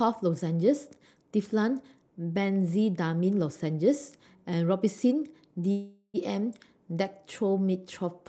Cough Lozenges Difflam Benzydamine Lozenges and Robitussin D M Dextromethorphan